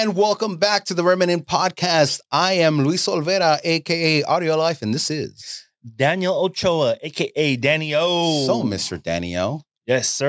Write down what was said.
And welcome back to the Remnant Podcast. I am Luis Olvera, aka Audio Life, and this is Daniel Ochoa, aka Danny O. So, Mr. Danny O. Yes,